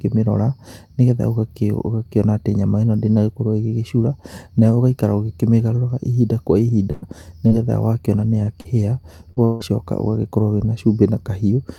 agĩkĩmirora nĩgetha ũgakĩona atĩ nyama ĩno ndĩnagĩkorwo ĩgĩgĩcura na ũgaikaraga ũkĩmĩgarũraga ihinda kwa ihinda nĩgetha wakĩona nĩakĩhĩa ũgacoka ũgakorwo wĩna cumbĩ na kahiũ,